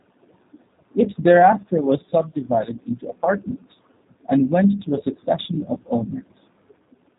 It thereafter was subdivided into apartments, and went through a succession of owners.